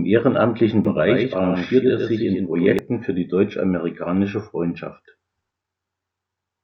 ehrenamtlichen Bereich engagiert er sich in Projekten für die Deutsch-Amerikanische Freundschaft.